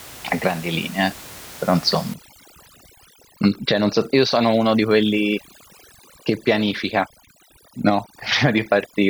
a grandi linee, eh. Però insomma. Mm, Cioè, non so, io sono uno di quelli che pianifica, no? Prima di partire.